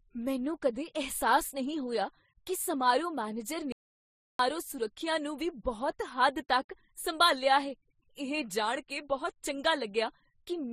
ਮੈਨੂੰ ਕਦੇ ਅਹਿਸਾਸ ਨਹੀਂ ਹੋਇਆ ਕੀ ਸਮਾਰੋਹ ਮੈਨੇਜਰ ਨੇ ਸਮਾਰੋਹ ਸੁਰੱਖਿਆ ਨੂੰ ਵੀ ਬਹੁਤ ਹੱਦ ਤੱਕ ਸੰਭਾਲਿਆ ਹੈ! ਇਹ ਜਾਣ ਕੇ ਬਹੁਤ ਚੰਗਾ ਲੱਗਿਆ ਕੀ